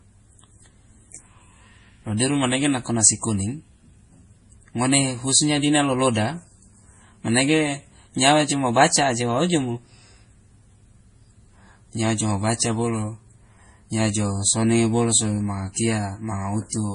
lo duru manege nako nasi kuning ngone hususnya dina loloda manege nyawa joma baca aje wa ojomo nyawa joma baca bolo nyawa jo sonenge bolo so manga kia manga wutu